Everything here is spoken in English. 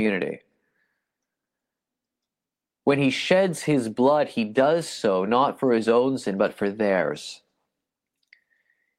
community. When he sheds his blood, he does so not for his own sin, but for theirs.